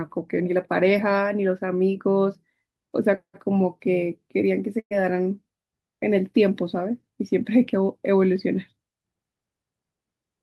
como que ni la pareja, ni los amigos, o sea, como que querían que se quedaran en el tiempo, ¿sabes? Y siempre hay que evo- evolucionar.